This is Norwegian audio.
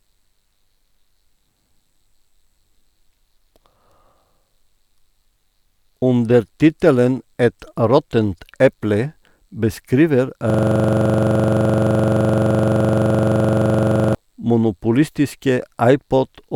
Under tittelen «Et råttent eple» beskriver monopolistiske iPod-